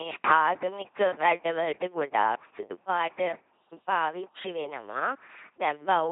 ආගමික වැඩ වලට ගොඩාක් සුදු පාට පාවිච්චි වෙනවා. දැන්